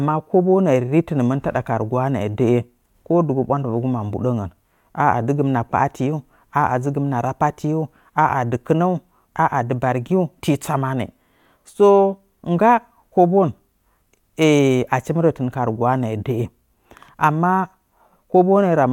Amma koboo nəə ritɨnmɨn taɗa ka rugwaa nəə dəə ko dugu ɓwandɨvəgu mambuɗəngən. Ah ah dɨgɨimɨna kpaatiyu? Ah dɨgɨmɨna rapatiyu? Ah ah dɨkɨnan? Ah ah dɨbargiu? Tii tsamanu, so ngga kobon bwang achi mɨ rətɨn ka rugwaa nəə dəə amma koboo nəə ramɨn